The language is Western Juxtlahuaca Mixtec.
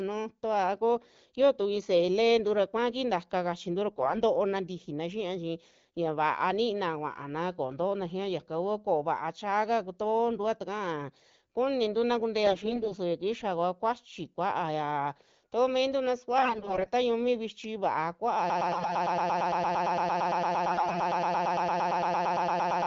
minuto a koo yotu i'i see leentu ya kua kiji ntaka chintura koa ntoona tijina xia chi ña vaa nina kuaana koo ntoona xia chi yakakua ko'o vaachaka kotontua takaa kunintu na kuntea xintu su ya kixa kua kuachi kuaaya takumintu na sikuantua ra ta yumi vichi vaa kuaya